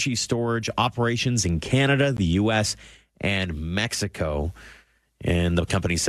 storage operations in Canada, the U.S., and Mexico. And the company